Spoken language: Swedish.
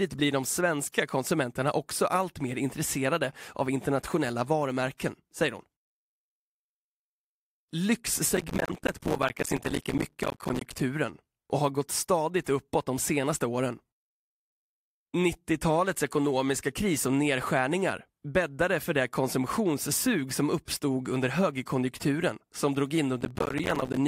blir de svenska konsumenterna också allt mer intresserade av internationella varumärken, säger hon. Lyxsegmentet påverkas inte lika mycket av konjunkturen och har gått stadigt uppåt de senaste åren. 90-talets ekonomiska kris och nedskärningar bäddade för det konsumtionssug som uppstod under högkonjunkturen som drog in under början av det